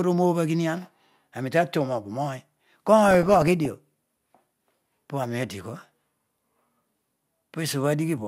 obobh aghini ami, kedio eesibha ami utuon nogh osoor onabh aghini ami kedio eesibha ani utuwnu nogh osoor onabh ani tatoon obahy aku abhong kony obho oghidio pani odikua pesu bho adighiba